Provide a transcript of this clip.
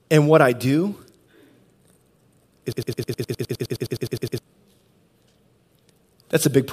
and what I do is That's a big